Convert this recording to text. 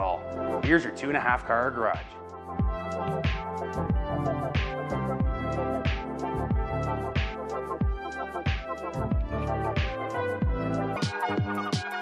all. Here's your two and a half car garage.